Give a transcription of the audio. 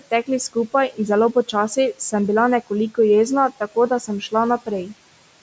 tekli skupaj in zelo počasi, sem bila nekoliko jezna, tako da sem šla naprej.